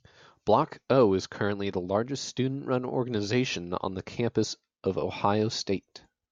Block "O" is currently the largest student-run organization on the campus of Ohio State.